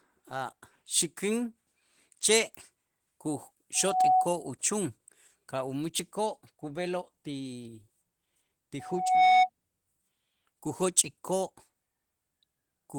a' xikin che' kuxot'ikoo' uchun ka' umächikoo' kub'eloo' ti juch'b'il kujochikoo'